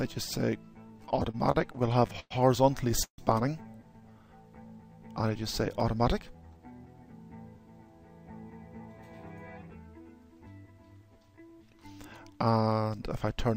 I just say automatic, we'll have horizontally spanning. And I just say automatic. And if I turn